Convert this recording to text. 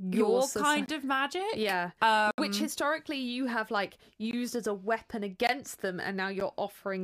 your, kind of magic. Yeah. Um, Which historically you have like used as a weapon against them and now you're offering